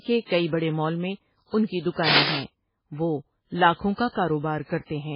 کے کئی بڑے مال میں ان کی دکانیں ہیں وہ لاکھوں کا کاروبار کرتے ہیں